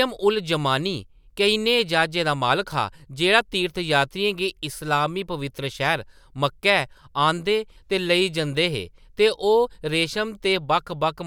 मरियम-उज़-ज़मानी केईं नेहे ज्हाजें दा मालक हा जेह्‌‌ड़ा तीर्थ यात्रियें गी इस्लामी पवित्तर शैह्‌र मक्कै आह्‌‌‌नदे ते लेई जंदे हे ते ओह्‌‌ रेशम ते बक्ख-बक्ख